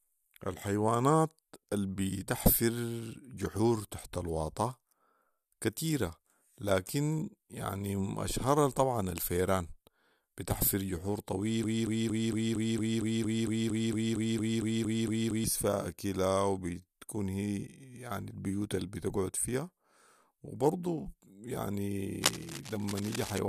الحيوانات البتحفر جحور تحت الواطه كتيره لكن يعني اشهرها طبعا الفيران بتحفر جحور طويله بتدس فيها اكلها وبتكون هي يعني البيوت البتقعد فيها وبرضو يعني لمن يجي حيوان